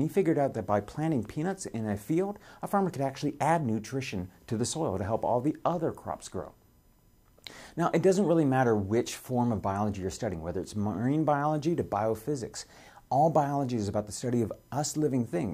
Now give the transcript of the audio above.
he figured out that by planting peanuts in a field, a farmer could actually add nutrition to the soil to help all the other crops grow. Now, it doesn't really matter which form of biology you're studying, whether it's marine biology to biophysics. All biology is about the study of us living things,